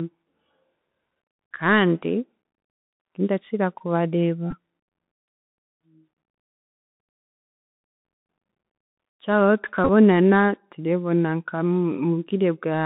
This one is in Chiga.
kandi tindakira kubareeba. Kyabaho tukabonana, tureebona nka mu- mu bwire bwa